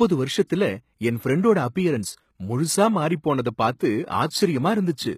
வருஷத்துல என் ஃப்ரெண்டோட அப்பியரன்ஸ் முழுசா மாறிப் போனதா பாத்து ஆச்சரியமா இருந்துச்சு.